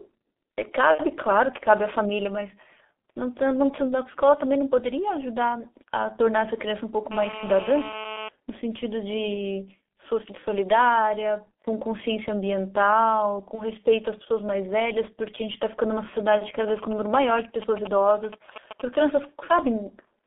é, cabe, claro que cabe à família, mas não, tá- não, tá- a escola também não poderia ajudar a tornar essa criança um pouco mais cidadã? no sentido de so- solidária, com consciência ambiental, com respeito às pessoas mais velhas, porque a gente está ficando uma sociedade cada vez com um número maior de pessoas idosas. Essas crianças sabem